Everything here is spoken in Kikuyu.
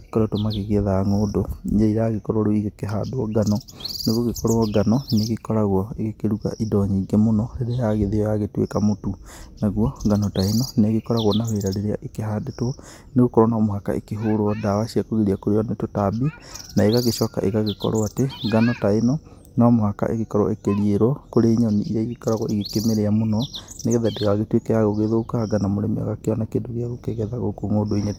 magĩkoretwo magĩgĩetha ngũndũ, ĩrĩa iragĩkorwo rĩu ĩgĩkĩhandwo ngano nĩ gũgĩkorwo ngano nĩ igĩkoragwo igĩkĩruta indo nyingĩ mũno rĩrĩa yagĩthĩo yagĩtuĩka mũtu. Naguo ngano ta ĩno nĩ ĩgĩkoragwo na wĩra rĩrĩa ĩkĩhandĩtwo, nĩ gũkorwo no mũhaka ĩkĩhũrwo dawa cia kũgiria kũrĩo nĩ tũtambi, na ĩgagĩcoka ĩgagĩkorwo atĩ, ngano ta ĩno no mũhaka ĩgĩkorwo ĩkĩriĩrwo kũrĩ nyoni ĩrĩa ĩkoragwo igĩkĩmĩrĩa mũno, nĩgetha ndĩgagĩtuĩke ya gũgĩthũkanga na mũrĩmi agakĩona kĩndũ gĩa gũkĩgetha gũkũ ng'ũndũ-inĩ